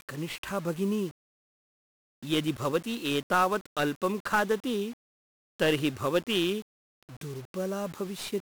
कनिष्ठा भगिनी, यदि भवती एतावत् अल्पं खादति तर्हि भवती दुर्बला भविष्यति।